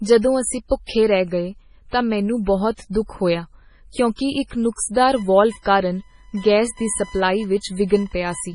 ਜਦੋਂ ਅਸੀਂ ਭੁੱਖੇ ਰਹਿ ਗਏ ਤਾਂ ਮੈਨੂੰ ਬਹੁਤ ਦੁੱਖ ਹੋਇਆ ਕਿਉਂਕਿ ਇੱਕ ਨੁਕਸਦਾਰ ਵਾਲਵ ਕਾਰਨ ਗੈਸ ਦੀ ਸਪਲਾਈ ਵਿੱਚ ਵਿਘਨ ਪਿਆ ਸੀ।